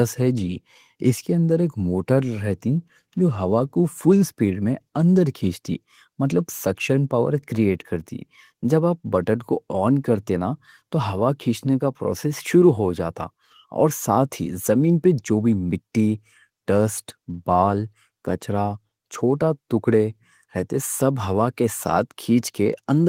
ہے جی۔ اس کے اندر ایک موٹر رہتی جو ہوا کو فل سپیڈ میں اندر کھیچتی۔ مطلب سکشن پاور کرتی، جب آپ بٹن کو آن کرتے نا تو ہوا کھیچنے کا پروسس شروع ہو جاتا۔ اور ساتھ ہی زمین پہ جو بھی مٹی، ڈسٹ، بال، کچرا، چھوٹے ٹکڑے رہتے سب ہوا کے ساتھ کھیچ کے اندر